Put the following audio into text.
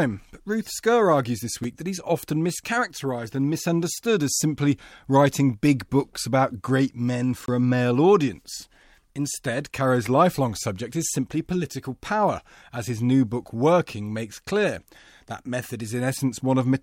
But Ruth Scurr argues this week that he's often mischaracterized and misunderstood as simply writing big books about great men for a male audience. Instead, Caro's lifelong subject is simply political power, as his new book Working makes clear. That method is in essence one of